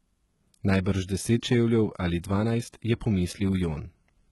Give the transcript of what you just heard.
Najbrž deset čevljev ali dvanajst, je pomislil Jon.